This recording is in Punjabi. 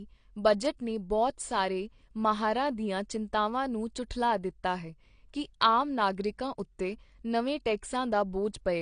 ਬਜਟ ਨੇ ਬਹੁਤ ਸਾਰੇ ਮਾਹਰਾਂ ਦੀਆਂ ਚਿੰਤਾਵਾਂ ਨੂੰ ਝੁਠਲਾ ਦਿੱਤਾ ਹੈ ਕਿ ਆਮ ਨਾਗਰਿਕਾਂ ਉੱਤੇ ਨਵੇਂ ਟੈਕਸਾਂ ਦਾ ਬੋਝ